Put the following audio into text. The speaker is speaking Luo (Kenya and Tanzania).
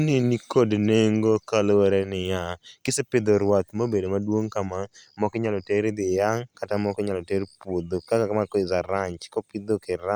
ni kod nengo kaluwore ni ya kisepidho ruath mobedo maduong kama, moko inyalo ter idhi yang’ kata moko inyalo ter puodho kaka kama koro is a ranch. Kopidho kiranch